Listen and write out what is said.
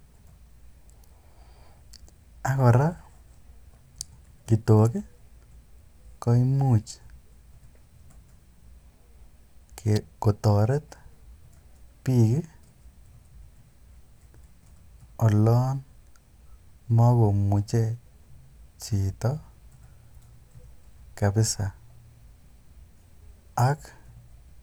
ak kora kitok koimuch kotoret biik oloon mokomuche chito kabisa ak